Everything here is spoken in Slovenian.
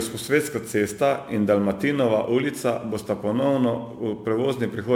Gosposvetska cesta in Dalmatinova ulica bosta ponovno prevozni